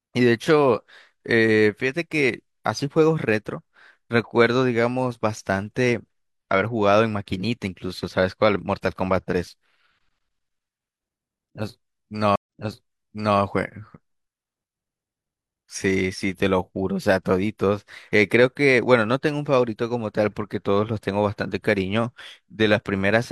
y de hecho, eh, fíjate que así juegos retro, recuerdo, digamos, bastante haber jugado en maquinita, incluso, ¿sabes cuál? Mortal Kombat 3. No, Sí, sí, te lo juro, o sea, toditos. Eh, creo que, bueno, no tengo un favorito como tal porque todos los tengo bastante cariño. De las primeras